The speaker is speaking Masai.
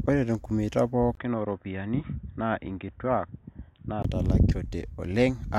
ore tenkitumiata pooki ooropiyiani naa inkituaak naatalakishote oleng